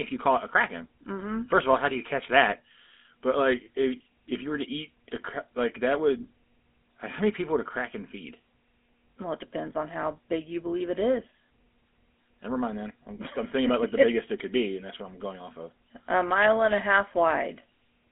if you caught a kraken. Mm-hmm. First of all, how do you catch that? But like if if you were to eat a kra- like that would how many people would a kraken feed? Well, it depends on how big you believe it is. Never mind then. I'm, I'm thinking about like the biggest it could be, and that's what I'm going off of. A mile and a half wide